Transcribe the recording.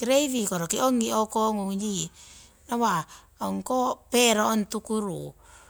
grevi roki ong nawa' ongko pero ong tukuru